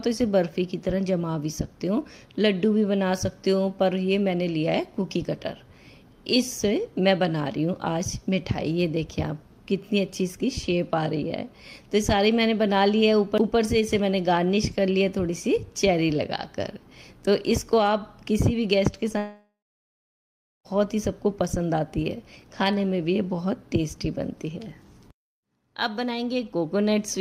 तो इसे बर्फ़ी की तरह जमा भी सकते हो लड्डू भी बना सकते हो पर ये मैंने लिया है कुकी कटर इससे मैं बना रही हूँ आज मिठाई ये देखिए आप कितनी अच्छी इसकी शेप आ रही है तो ये सारी मैंने बना ली है ऊपर ऊपर से इसे मैंने गार्निश कर लिया थोड़ी सी चेरी लगाकर तो इसको आप किसी भी गेस्ट के बहुत ही सबको पसंद आती है खाने में भी ये बहुत टेस्टी बनती है अब बनाएंगे कोकोनट